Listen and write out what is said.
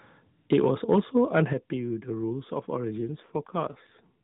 IT was also unhappy with the rules of origins for cars